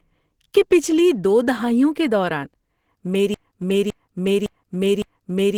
کہ پچھلی دو دہائیوں کے دوران میری